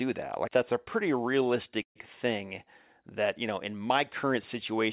do that. Like that's a pretty realistic thing that, you know, in my current situation